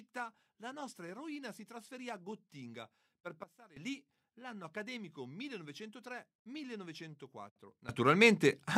città la nostra eroina si trasferì a Gottinga per passare lì l'anno accademico 1903-1904, naturalmente